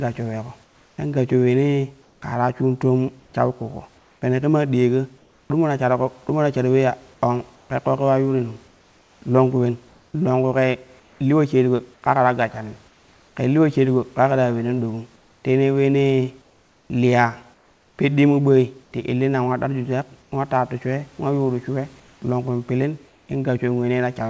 yuuru uleeko ken gashsho uleenee ka ra shun toom shau kuuko pene ke ma diyako domo ta shar ko do mo ta shar ule ya ong ke koo ke ula yuurin longku uten, longku kei li poshariko ka ke ta gashshanin ke li poshariko ka ke ta ya uleenan dokum te ne uleenee liya peɗɗi mu ɓooi ti illina ma dar jujak wa taath shulee ula yuuru shuwe longkum pilin in gashshau uleenee ta